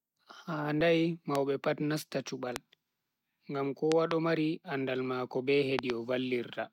Handai maube pat nasta chubal, ngam kowa do mari andaal mako be hedi o vallirta.